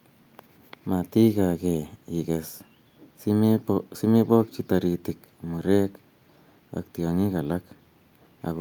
Matikakee ikes simebokyi taritik, murek ak tiong'ik alak